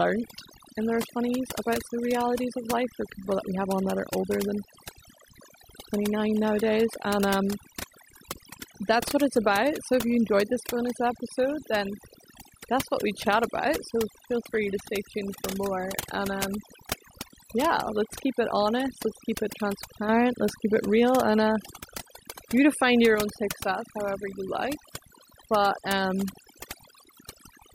learned in their 20s about the realities of life for people that we have on that are older than 29 nowadays and um that's what it's about. So if you enjoyed this bonus episode, then that's what we chat about. So feel free to stay tuned for more. And um yeah, let's keep it honest, let's keep it transparent, let's keep it real and uh you define your own success however you like. But um